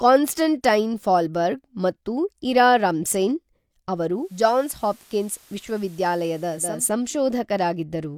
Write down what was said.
Constantine Fahlberg ಮತ್ತು Ira Remsen ಅವರು Johns Hopkins ವಿಶ್ವವಿದ್ಯಾಲಯದ ಸಂಶೋಧಕರಾಗಿದ್ದರು